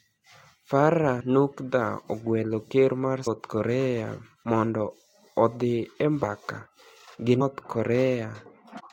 Farah niukdha ogwelo ker mar South Korea monido odhi e mbaka gi north Korea